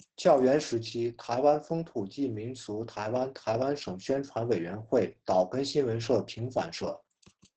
教员时期台湾风土记民俗台湾台湾省宣传委员会岛根新闻社平凡社